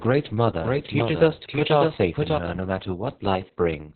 Great Mother, teaches us to put our faith in her no matter what life brings.